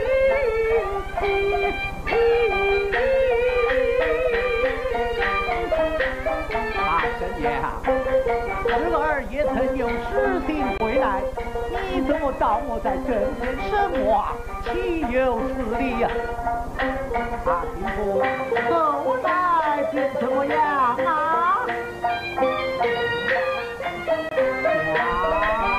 到我在阵前身亡，岂有此理呀！阿炳哥，后来变什么样啊？